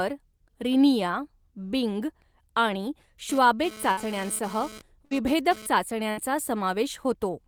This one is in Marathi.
रिनिया, बिंग आणि श्वाबेक चाचण्यांसह विभेदक चाचण्यांचा समावेश होतो.